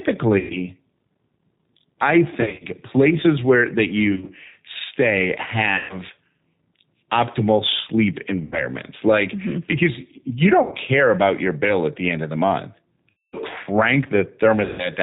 typically I think places where that you stay have optimal sleep environments. Like mm-hmm. because you don't care about your bill at the end of the month. crank the thermostat